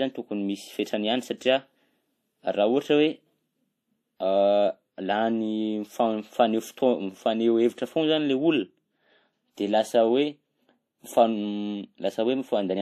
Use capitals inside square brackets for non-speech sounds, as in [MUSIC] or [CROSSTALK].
zany tokony misy fetrany ihany satria raha ohatra hoe [HESITATION] lany mifa- mifaneho fotoa- mifaneho hevitra foagny zany lay olona de lasa hoe mifam- lasa hoe